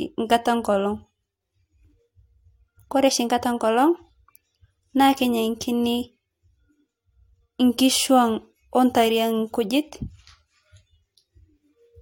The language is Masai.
nkata engolog kore shii nkataa engolog naa kenyang'kini kishuu oo ntariang' nkujit